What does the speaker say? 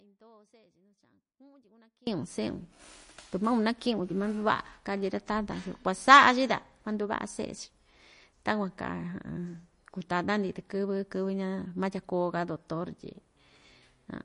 kunaki'un se'un tu ma‑kunaki'un tyi manduva'a katyi ra‑tatan chiun kuasa'a‑chi ta kuanduva'a se'e‑chi takuan kaa kutatan‑ndi takɨ́vɨ kɨvɨ ña matya koo‑ka doctor tyi